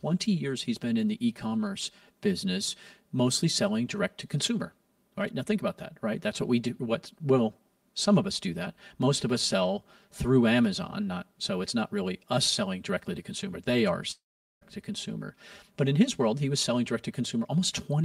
20 years he's been in the e-commerce business, mostly selling direct to consumer. All right, now think about that, right? That's what we do. What well, some of us do that. Most of us sell through Amazon, not so it's not really us selling directly to consumer. They are to consumer. But in his world, he was selling direct to consumer almost 20